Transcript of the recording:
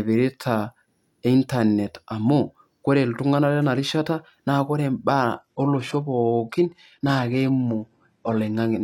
naipirita internet amuore iltungank lenarishata naa ore imbaaele osho pookin naa keimu oloingange.